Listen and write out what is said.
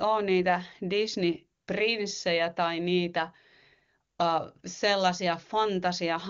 ole niitä Disney-prinssejä tai niitä Uh, sellaisia fantasiahahmoja,